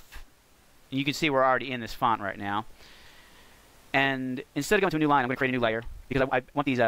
You can see we're already in this font right now. And instead of going to a new line, I'm going to create a new layer because I, I want these uh,